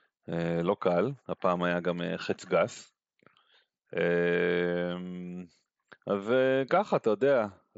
אה, לא קל הפעם היה גם אה, חץ גס. אמ, אז אה, ככה אתה יודע